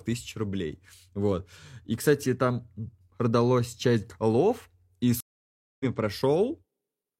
тысяч рублей. Вот. И, кстати, там продалось часть лов, и прошел,